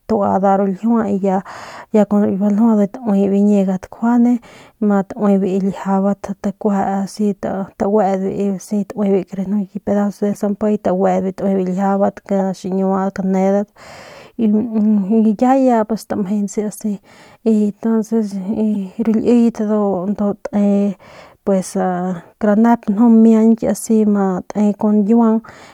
tua ru ljiua y ya kun ru ki baljua ndujuy tauiye biñiegat njunde ma tauibe ljiabat taube taguedbe asi pedazo de sampjiy taguedbe ndujuy taube ljiabat xiñiua kanedat y ya ya tamjientse asi y tonces ru liyet ndu te ru nep pues nju miañk asi te kun kiuang